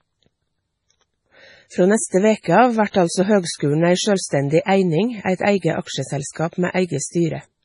Frå neste veke av vert altså høgskulen ei sjølvstendig eining, eit eige aksjeselskap med eige styre.